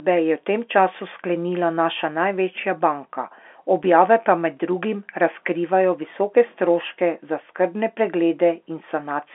je v tem času sklenila naša največja banka, objave pa med drugim razkrivajo visoke stroške za skrbne preglede in sanacije